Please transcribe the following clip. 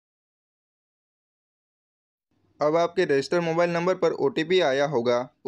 अब आपके register mobile number पर ओ आया होगा